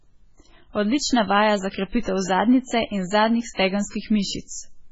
Odlična vaja za krepitev zadnjice in zadnjih stegenskih mišic.